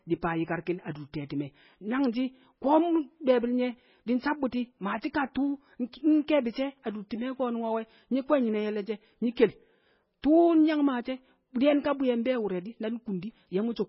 di̱ faa yi̱karki̱n adur te̱ti̱me̱ Nangshi̱ ko̱ be̱e̱bi̱l nye̱ di̱ nsabbu̱ti̱ maashi̱ ka tu̱u̱ nke̱e̱bi̱ shi̱ e̱ adur ti̱me̱ ko̱nu̱ngo̱ we̱. Nyi̱ kwe̱nyi̱ne̱ ye̱le̱ she̱. Tu̱u̱ nyi̱ yang maashi̱ e̱ di̱ye̱n bwi̱ƴe̱ bwi̱ye̱ di̱, na di̱ nkun di̱ mu̱ so̱